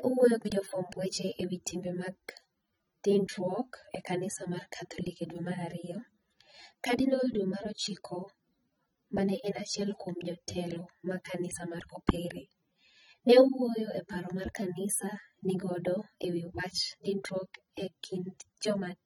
owuoyo gi jofwamb weche e wi timbe mag niinidruok e kaniisa mar Katholik e dwe mar ariyo, kardinial dwe mar ochiko ma ni e eni achiel kuom jotelo mag kaniisa mar kopere, ni e owuoyo e wi paro ma kaniisa ni e niigo e wi wach niinidruok e kinid joma